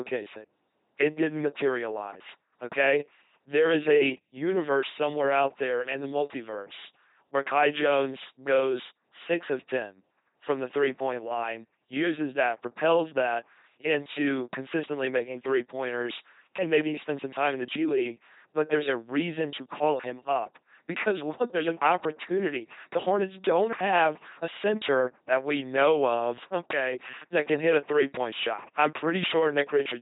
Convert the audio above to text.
showcase it. It didn't materialize. Okay. There is a universe somewhere out there in the multiverse where Kai Jones goes six of 10 from the three point line, uses that, propels that into consistently making three pointers, and maybe he spends some time in the G League but there's a reason to call him up because look, there's an opportunity. The Hornets don't have a center that we know of, okay, that can hit a three point shot. I'm pretty sure Nick Richards